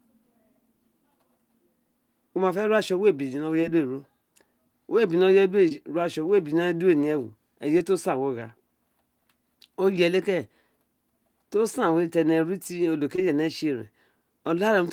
wo ma fe ri atso we bi je gin di ireye do wén uwo ogho we bí ní ewo óni ye dí uwo éé si ro atso wéré di uwo éè ni ewu eyi to san wo gha oyẹlẹ kérèn ti o san we énè ri ti olokeji énè ese ren ise olarè. urun tí